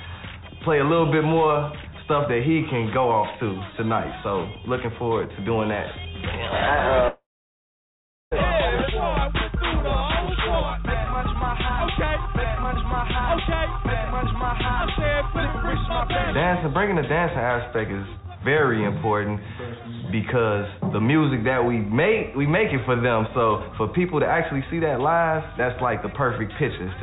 play a little bit more stuff that he can go off to tonight. So looking forward to doing that. Damn. Uh, Dancing, breaking the dancing aspect is very important because the music that we make, we make it for them. So for people to actually see that live, that's like the perfect picture. It's